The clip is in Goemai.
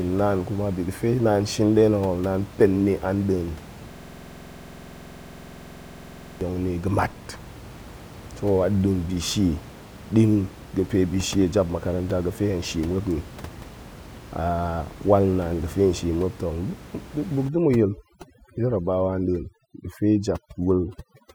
shin naan kuma bi ga̱fe naan shin nɗe na̱ ho, naan pen ni a nɗin yong ni ga̱mat, so a nɗin bishie ɗi ga̱pe bishie jap makaranta ga̱fe hen shie muop ni, a kwal naan ga̱fe hen shie muop ta̱, buk da̱ mu yil jarabawa nɗin ga̱fe jap wul